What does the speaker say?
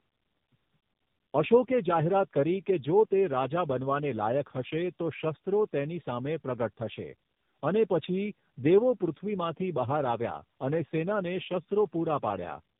અશોકે જાહેરાત કરી કે જો તે રાજા બનવાને લાયક હશે તો શસ્ત્રો તેની સામે પ્રગટ થશે, અને પછી, દેવો પૃથ્વીમાંથી બહાર આવ્યા અને સેનાને શસ્ત્રો પૂરા પાડ્યા.